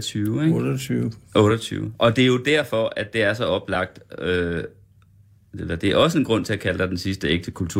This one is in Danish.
29, ikke? 28. 28. Og det er jo derfor, at det er så oplagt... Øh, eller det er også en grund til at kalde dig den sidste ægte